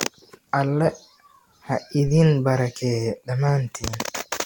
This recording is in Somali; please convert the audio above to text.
Alle ha idin barakeeyo dhamaantiin